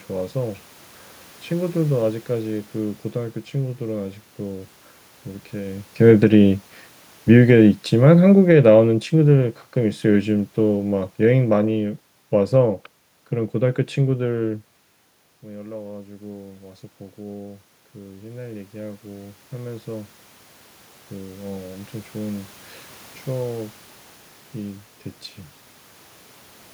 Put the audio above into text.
좋아서 친구들도 아직까지 그 고등학교 친구들은 아직도 뭐 이렇게 걔네들이 미국에 있지만 한국에 나오는 친구들 가끔 있어요. 요즘 또 막 여행 많이 와서 그런 고등학교 친구들 뭐 연락 와가지고 와서 보고 그 옛날 얘기하고 하면서 그 어, 엄청 좋은 추억이 됐지.